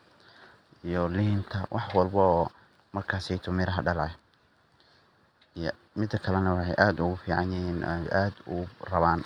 iyo lintaa waax walbo oo maarkaaseyto miraha daalayo mid kale waaxey aad ugu fiicanyihin aad u raawana